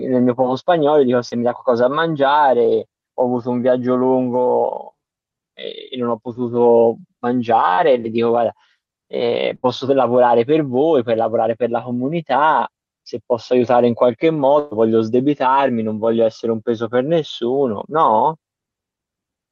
nel mio poco spagnolo, dico se mi dà qualcosa da mangiare, ho avuto un viaggio lungo eh, e non ho potuto mangiare, le dico guarda, eh, posso lavorare per voi, per lavorare per la comunità, se posso aiutare in qualche modo, voglio sdebitarmi, non voglio essere un peso per nessuno. No?